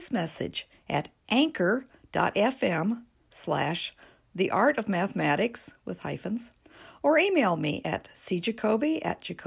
message at anchor.com anchor.fm slash the art of mathematics with hyphens or email me at cjacoby at